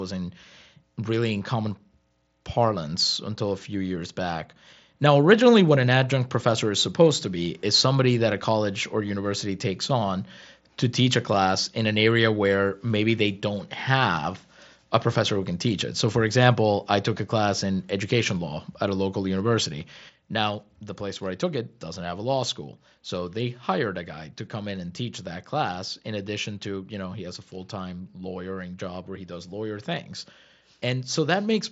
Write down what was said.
was in really in common parlance until a few years back. Now, originally, what an adjunct professor is supposed to be is somebody that a college or university takes on to teach a class in an area where maybe they don't have a professor who can teach it. So, for example, I took a class in education law at a local university. Now, the place where I took it doesn't have a law school. So they hired a guy to come in and teach that class, in addition to, you know, he has a full time lawyering job where he does lawyer things. And so that makes